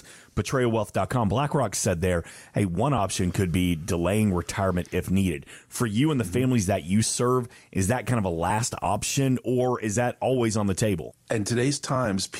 patriawealth.com. BlackRock said there, hey, one option could be delaying retirement if needed. For you and the mm-hmm. families that you serve, is that kind of a last option or is that always on the table? In today's times,